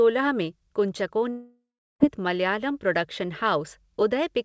सोलह में Kunchacko Malayalam production house उदय